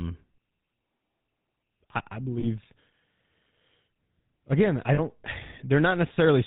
I, I believe again, I don't they're not necessarily